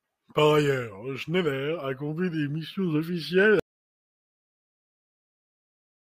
Par ailleurs, Schneider accomplit des missions officielles